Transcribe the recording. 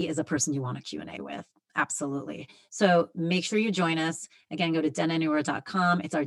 is a person you want a Q&A with. Absolutely. So make sure you join us. Again, go to denanywhere.com. It's our